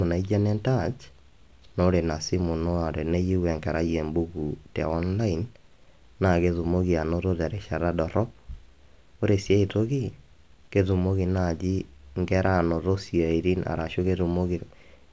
naijo ena entach naa ore inasimu ino teneyiu enkerai embuku te online naa ketumoki anoto teenadorop ,ore sii ai toki ketumoki naaji inkera aanoto isyaitin arashu ketumoki